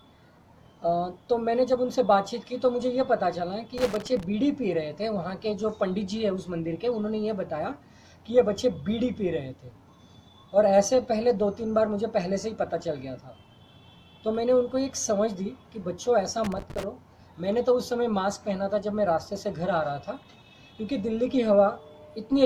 आ, तो मैंने जब उनसे बातचीत की तो मुझे ये पता चला कि ये बच्चे बीड़ी पी रहे थे वहाँ के जो पंडित जी है उस मंदिर के उन्होंने ये बताया कि ये बच्चे बीड़ी पी रहे थे और ऐसे पहले दो तीन बार मुझे पहले से ही पता चल गया था तो मैंने उनको एक समझ दी कि बच्चों ऐसा मत करो मैंने तो उस समय मास्क पहना था जब मैं रास्ते से घर आ रहा था क्योंकि दिल्ली की हवा इतनी